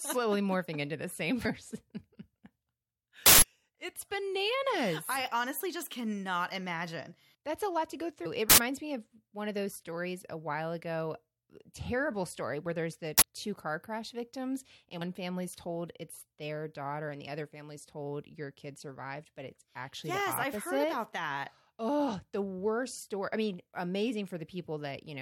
slowly morphing into the same person. It's bananas. I honestly just cannot imagine. That's a lot to go through. It reminds me of one of those stories a while ago terrible story where there's the two car crash victims and one family's told it's their daughter and the other family's told your kid survived but it's actually yes i've heard about that oh the worst story i mean amazing for the people that you know